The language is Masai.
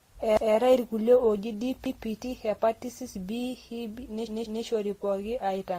eetai irkulie ooji DPT, hepatitis B, Hib neishori pooki